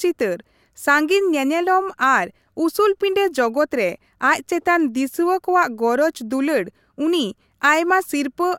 ᱪᱚᱞᱚᱛᱪᱤᱛᱟᱹᱨ, ᱥᱟᱺᱜᱤᱧ ᱧᱮᱱᱮᱞᱚᱢ ᱟᱨ ᱩᱥᱩᱞᱯᱤᱸᱰᱟᱹ ᱡᱚᱜᱚᱫ ᱨᱮ ᱟᱡ ᱪᱮᱛᱟᱱ ᱫᱤᱥᱣᱟᱹ ᱠᱚᱣᱟᱜ ᱜᱚᱨᱚᱡᱽ ᱫᱩᱞᱟᱹᱲ ᱩᱱᱤ ᱟᱭᱢᱟ ᱥᱤᱨᱯᱟᱹ